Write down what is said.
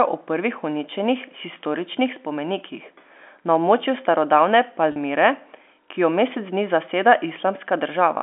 o prvih uničenih historičnih spomenikih na območju starodavne Palmire, ki jo mesec dni zaseda Islamska država.